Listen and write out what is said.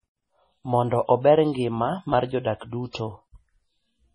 Mondo ober ngima mar jodak duto.